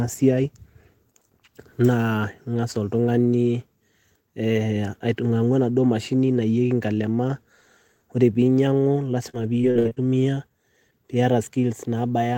na siai naa ing'as oltung'ani ee aitung'ang'u ena duo mashini naiyieki nkalema, ore piinyang'u lazima piiyolo aitumia piyata skills naabaya